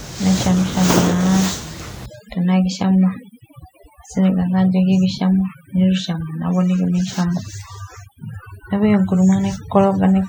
naishamsham naa tenaa kishamua aisilig naake ajo keishamu ,ore pee eitu eishamu naponiki ,napik enkurma naikoroga